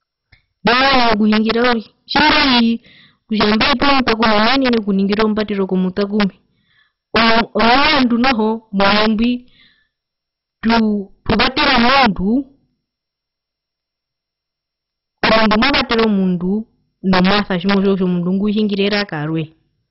ngumbiyenena okuhingira uriri tjimbaii kutja mbai pomutakume menene okuningira ombatero komutakume oo novandu noho mouye mbwi tuvatera omundu omundu movatere omundu nomasa tjimotjiwa kutja omundu ngwi uhingira eraka roye